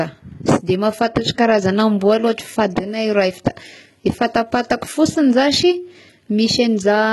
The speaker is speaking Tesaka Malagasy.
si de mahafantatra karazagna amboa loatra, fady agny i raha io fa da i fantampatako fotsigny za si, misy anzah